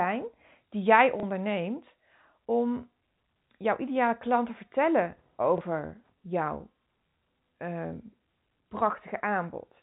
zijn die jij onderneemt om jouw ideale klant te vertellen over jouw ehm, prachtige aanbod.